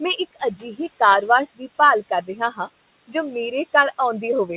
ਮੈਂ ਇੱਕ ਅਜਿਹੇ ਕਾਰ ਵਾਸ਼ ਦੀ ਭਾਲ ਕਰ ਰਿਹਾ ਹਾਂ ਜੋ ਮੇਰੇ ਘਰ ਆਉਂਦੀ ਹੋਵੇ।